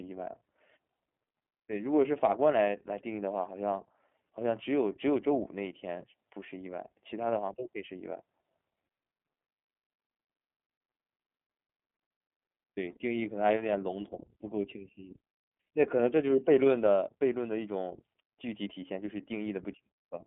意外了。对，如果是法官来来定义的话，好像好像只有只有周五那一天不是意外，其他的好像都可以是意外。对，定义可能还有点笼统，不够清晰。那可能这就是悖论的悖论的一种具体体现，就是定义的不清晰吧。